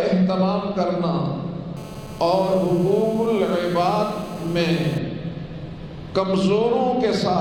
अहतमाम करना और हकूकुल इबाद में कमज़ोरों के साथ